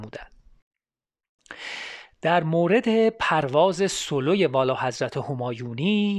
فرمودند در مورد پرواز سلوی والا حضرت همایونی